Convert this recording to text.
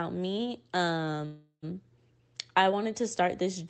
me. Um, I wanted to start this